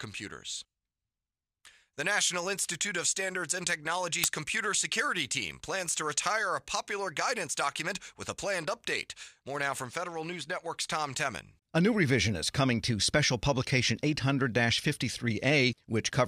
supercomputers. The National Institute of Standards and Technology's computer security team plans to retire a popular guidance document with a planned update. More now from Federal News Network's Tom Temin. A new revision is coming to Special Publication 800 53A, which covers